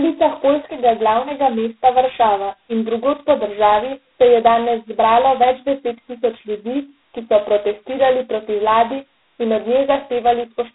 ulicah poljskega glavnega mesta Varšava in drugod po državi se je danes zbralo več deset tisoč ljudi, ki so protestirali proti vladi in od nje zahtevali